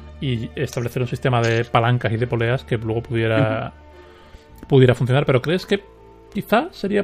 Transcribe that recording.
y establecer un sistema de palancas y de poleas que luego pudiera, pudiera funcionar. Pero ¿crees que quizá sería